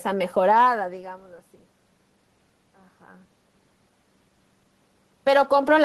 mejorada, digamos así. Ajá. Pero compro